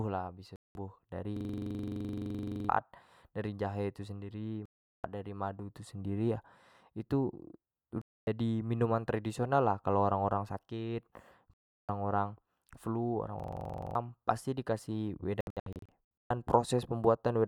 lah biso sembuh dari manfaat dari jahe itu sendiri, dari madu itu sendiri itu udah jadi udah jadi minuman tradisioanal lah kalau orang-orang sakit, orang-orang flu, orang-orang demam pasti di kasih wedang jahe udah, dan proses pembuatan